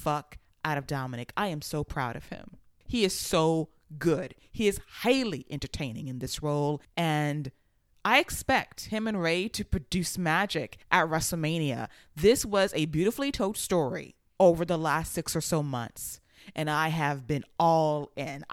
fuck out of Dominik. I am so proud of him. He is so good. He is highly entertaining in this role, and I expect him and Rey to produce magic at WrestleMania. This was a beautifully told story over the last six or so months, and I have been all in.